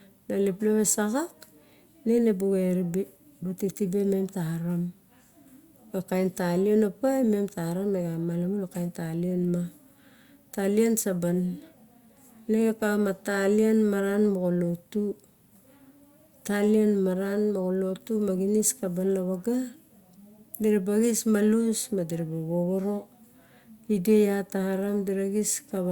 na leplep e saxak ine ne bu eribe bu titbe mem haram a kaen talien opa mem taram me xamalamu a kaen talien ma talien saban ne kava ma talien maran moxa lotu talien maran moxa lotu ma xinis ka balan na vaga dira ba xis malus ma dir ba vovoro ide iat taram dira xis kava